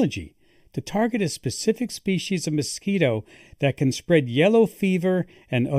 to target a specific species of mosquito that can spread yellow fever and